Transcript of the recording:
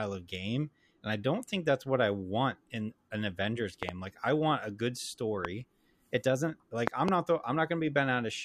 of game. And I don't think that's what I want in an Avengers game. Like I want a good story. It doesn't like I'm not the I'm not going to be bent out of